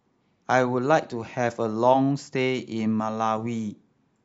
I would like to have a long stay in Malawi